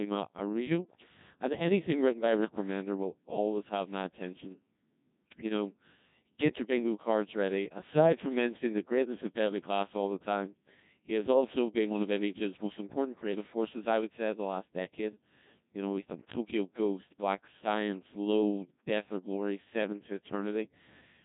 Lima Araujo. And anything written by Rick Remender will always have my attention. You know, Get your bingo cards ready. Aside from mentioning the greatness of Deadly Class all the time, he has also been one of Image's most important creative forces, I would say, of the last decade. You know, he's done Tokyo Ghost, Black Science, Low, Death or Glory, Seven to Eternity.